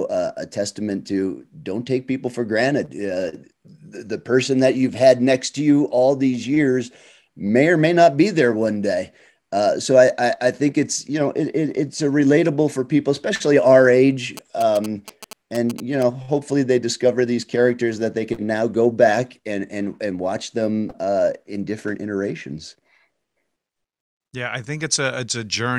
a, uh, a, testament to don't take people for granted the, the person that you've had next to you all these years may or may not be there one day uh, so I, I, I, think it's, you know, it, it, it's a relatable for people, especially our age. Um, and, you know, hopefully they discover these characters that they can now go back and, and, and watch them uh, in different iterations. Yeah, I think it's a it's a journey